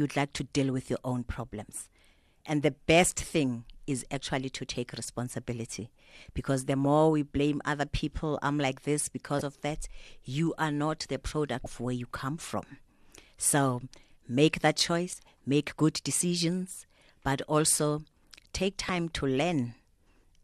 you'd like to deal with your own problems. And the best thing is actually to take responsibility because the more we blame other people, I'm like this because of that, you are not the product of where you come from. So make that choice, make good decisions, but also take time to learn.